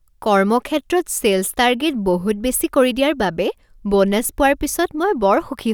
কৰ্মক্ষেত্ৰত sales target বহুত বেছি কৰি দিয়াৰ বাবে ব'নাছ পোৱাৰ পিছত মই বৰ সুখী